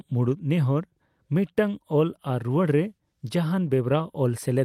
ᱢᱩᱲᱩᱫ ᱱᱮᱦᱚᱨ ᱢᱤᱫᱴᱟᱝ ᱚᱞ ᱟᱨ ᱨᱩᱣᱟᱹᱲ ᱨᱮ ᱡᱟᱦᱟᱱ ᱵᱮᱣᱨᱟ ᱚᱞ ᱥᱮᱞᱮᱫ